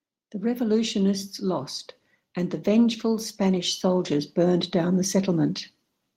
The revolutionists lost and the vengeful Spanish soldiers burned down the settlement.